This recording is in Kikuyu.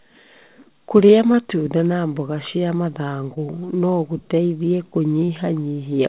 Kũrĩa matunda na mboga cia mathangũ no gũteithie kũnyihanyihia